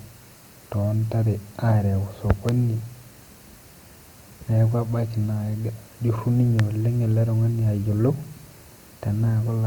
tontare arew sokoni neeku ebaki naa kegira ajurru ninye ele tung'ani ayiolou tenaa